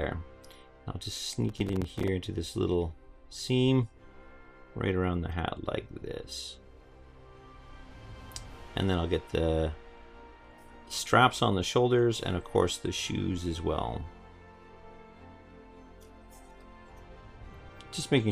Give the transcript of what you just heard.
there. I'll just sneak it in here to this little seam right around the hat like this. And then I'll get the straps on the shoulders and of course the shoes as well. Just making